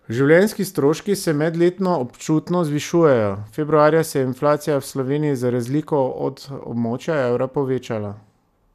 Življenjski stroški se medletno občutno zvišujejo, februarja se je inflacija v Sloveniji za razliko od območja evra povečala.